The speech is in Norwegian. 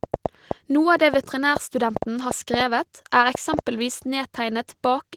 Noe av det veterinærstudenten har skrevet, er eksempelvis nedtegnet bak